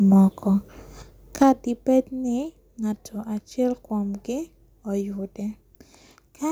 moko ka debeni ng'ato achiel kuomgi oyude. Kae